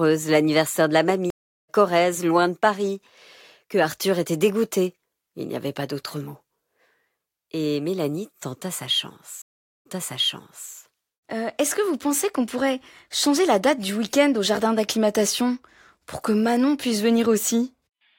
amoureuse, l'anniversaire de la mamie, Corrèze, loin de Paris, que Arthur était dégoûté. Il n'y avait pas d'autre mot. Et Mélanie tenta sa chance. Euh, est-ce que vous pensez qu'on pourrait changer la date du week-end au jardin d'acclimatation pour que Manon puisse venir aussi